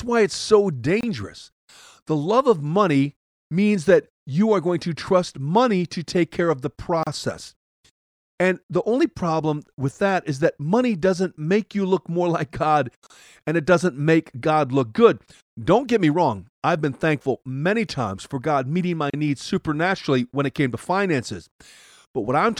why it's so dangerous. The love of money means that you are going to trust money to take care of the process. And the only problem with that is that money doesn't make you look more like God and it doesn't make God look good. Don't get me wrong, I've been thankful many times for God meeting my needs supernaturally when it came to finances. But what I'm